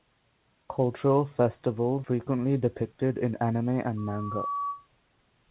Cultural festivals frequently depicted in anime and manga.